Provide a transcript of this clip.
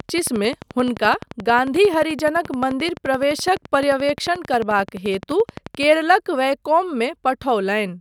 पच्चीसमे हुनका गान्धी हरिजनक मन्दिर प्रवेशक पर्यवेक्षण करबाक हेतु केरलक वैकोममे पठौलनि।